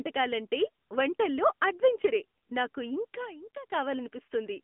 వంటకాలు అంటే వంటల్లో అడ్వెంచరే, నాకు ఇంకా ఇంకా కావాలనిపిస్తుంది.